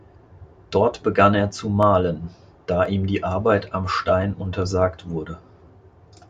Dort begann er zu malen, da ihm die Arbeit am Stein untersagt wurde.